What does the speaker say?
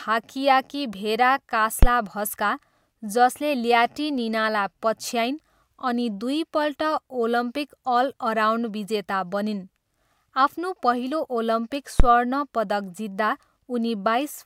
चेकोस्लोभाकियाकी Vera Caslavska, जसले ल्याटिनिनालाई पछ्याइन् अनि दुईपल्ट ओलम्पिक अलअराउन्ड विजेता बनिन्, आफ्नो पहिलो ओलम्पिक स्वर्ण पदक जित्दा उनी बाइस